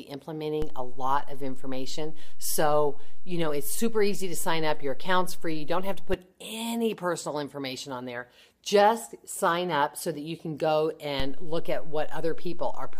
implementing a lot of information. So, you know, it's super easy to sign up. Your account's free. You don't have to put any personal information on there. Just sign up so that you can go and look at what other people are